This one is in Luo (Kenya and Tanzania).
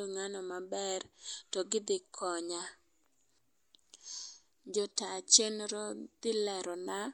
ng'ano maber to gidhi konya. Jota chenro dhi lero na